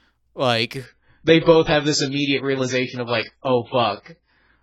like they both have this immediate realization of like, oh fuck,